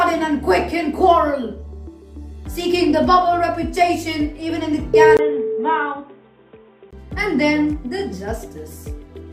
sudden and quick in quarrel, seeking the bubble reputation even in the cannon's mouth, and then the justice.